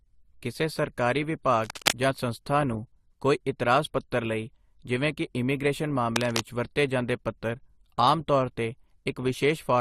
ਕਿਸੇ ਸਰਕਾਰੀ ਵਿਭਾਗ ਜਾਂ ਸੰਸਥਾ ਨੂੰ ਕੋਈ ਇਤਰਾਜ਼ ਪੱਤਰ ਲਈ, ਜਿਵੇਂ ਕਿ ਇਮੀਗ੍ਰੇਸ਼ਨ ਮਾਮਲਿਆਂ ਵਿੱਚ ਵਰਤੇ ਜਾਂਦੇ ਪੱਤਰ, ਆਮ ਤੌਰ 'ਤੇ ਇੱਕ ਵਿਸ਼ੇਸ਼